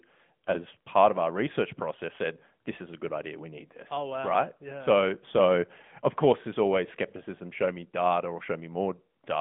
as part of our research process said, this is a good idea. We need this. Oh, wow. Right? Yeah. So, so of course, there's always skepticism show me data or show me more